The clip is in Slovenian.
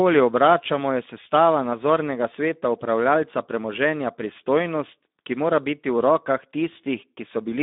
obračamo, je sestava nadzornega sveta upravljavca premoženja pristojnost, ki mora biti v rokah tistih, ki so bili